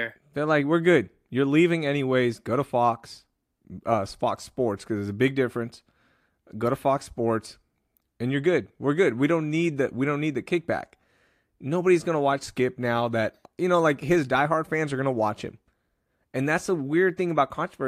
They're like, "We're good. You're leaving anyways. Go to Fox, uh, Fox Sports, because there's a big difference. Go to Fox Sports, and you're good. We're good. We don't need that. We don't need the kickback. Nobody's gonna watch Skip now that you know, like his diehard fans are gonna watch him. And that's the weird thing about controversy